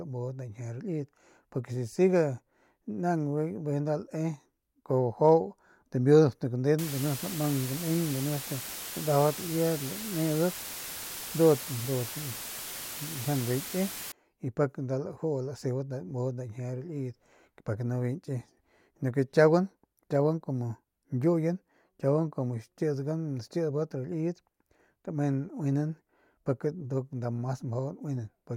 lamu nda ñjie ru liyet porque si siga nda bijiy lae kuajau juau damiut guneun dimiut lamang guneng dimiut landajaudat liedat laneudat ndudat ndudat gamjiang bijiy gaki pik laju nda lasebat nda ñjie ru liyet pa ke nu bijiy nki si nu kiaguan kumu ñkiuyen kumu xkigan xkibat de ru liyet tamenan nuinan pik ndu ru mas mjau nuinan pa